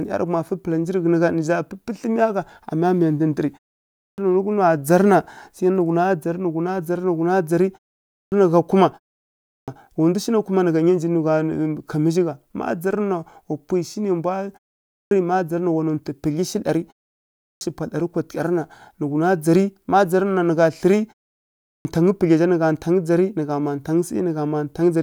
nǝ ˈyarǝghuma fǝ pǝla nji rǝ ghǝnǝ gha nǝ za pǝpǝthlǝ miya gha amma miya ndǝndǝrǝ tharǝ gha rǝ gha dzarǝ na nǝ ghun dzarǝ, nǝ ghuna dzarǝ, nǝ ghuna dzarǝ gha kuma wa ndu shi na nta kuma wa ndu shi na nyi gha ma dzarǝ nu na wa pwai shi nai mbwa ma nǝw na wa nontǝ pudlyi shi larǝ shi pwa larǝ kwatǝgharǝ na nǝ ghuna dzarǝ ma dzara nǝw na nǝ gha thlǝrǝ ntangǝ pudlya sha nǝ gha ntangǝ dzarǝ nǝ gha mma ntangǝ sǝ nǝ gha mma ntangǝ dzarǝ